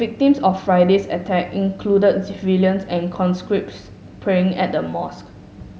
victims of Friday's attack included civilians and conscripts praying at the mosque